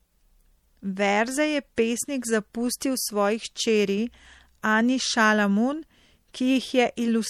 Verze je pesnik zapustil svoji hčeri Ani Šalamun, ki jih je